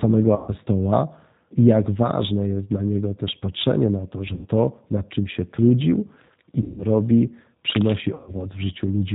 samego apostoła, i jak ważne jest dla niego też patrzenie na to, że to, nad czym się trudził i robi, przynosi owoc w życiu ludzi